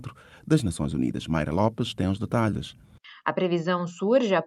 das Nações Unidas. Mayra Lopes tem os detalhes. A previsão surge